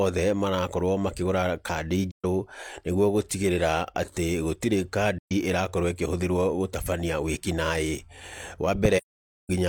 othe marakorwo makĩgũra kandi njerũ, nĩguo gũtigĩrĩra atĩ gũtirĩ kandi ĩrakorwo ĩkĩhũthĩrwo gũtabania wĩkinaĩ. Wambere nginya